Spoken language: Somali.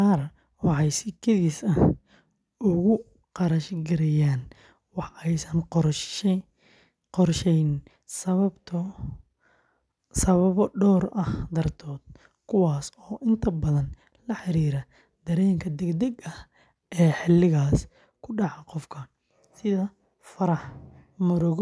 qaar waxay si kedis ah ugu kharash gareeyaan wax aysan qorsheyn sababo dhowr ah dartood, kuwaas oo inta badan la xiriira dareenka degdega ah ee xilligaas ku dhaca qofka, sida farxad, murugo,